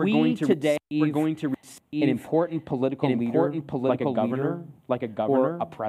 we today were going to receive an important political leader like a governor